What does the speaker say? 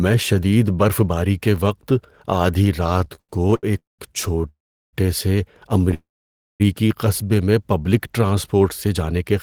میں شدید برف باری کے وقت آدھی رات کو ایک چھوٹے سے امریکی قصبے میں پبلک ٹرانسپورٹ سے جانے کے